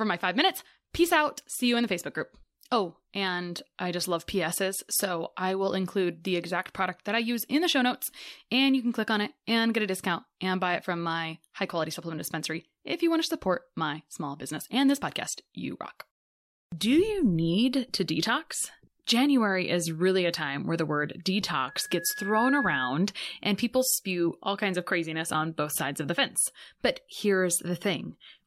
my five minutes. Peace out. See you in the Facebook group. Oh, and I just love PSs, so I will include the exact product that I use in the show notes, and you can click on it and get a discount and buy it from my high quality supplement dispensary if you want to support my small business and this podcast. You rock. Do you need to detox? January is really a time where the word detox gets thrown around and people spew all kinds of craziness on both sides of the fence. But here's the thing